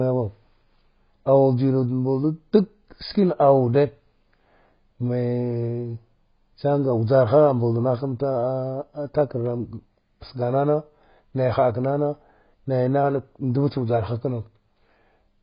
na va awujil wud mbal du dak skina au wude mee janga wyjarha ambal dv nah kamta a takar ndam sga nana naiha akna nan ai nati na